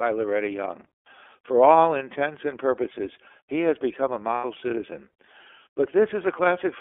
by Loretta Young. For all intents and purposes, he has become a model citizen. But this is a classic